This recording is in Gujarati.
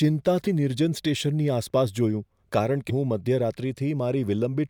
ચિંતાથી નિર્જન સ્ટેશનની આસપાસ જોયું કારણ હું મધ્યરાત્રિથી મારી વિલંબિત